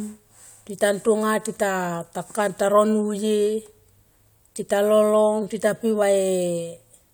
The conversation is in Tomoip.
tita ntonga taro nuye tita lolong tita pi va e